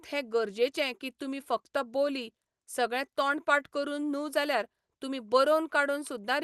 हें गरजेचें की तुमी फक्त बोली, सगळें तोंडपाट करून न्हू जाल्यार तुमी बरोवन काडून सुद्दां